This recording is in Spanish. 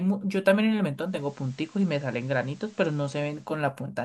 mu- yo también en el mentón tengo punticos y me salen granitos, pero no se ven con la punta